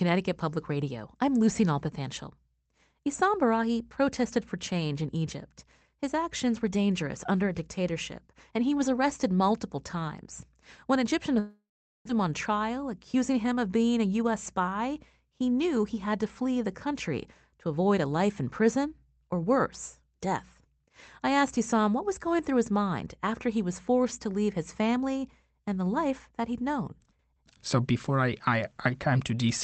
Connecticut Public Radio. I'm Lucy Nalpathanchel. Issam Barahi protested for change in Egypt. His actions were dangerous under a dictatorship, and he was arrested multiple times. When Egyptian him on trial, accusing him of being a U.S. spy, he knew he had to flee the country to avoid a life in prison or worse, death. I asked Issam what was going through his mind after he was forced to leave his family and the life that he'd known. So before I, I, I came to DC,